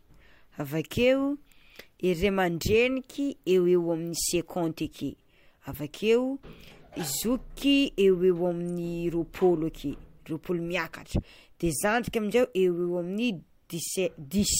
avakeo e ray aman-dreniky eoeo amin'ny cinquante ake, avakeo i zokiky eoeo amin'ny roapolo ake, roapolo miakatra, de zandriky amizay eoeo amin'ny dix e dix.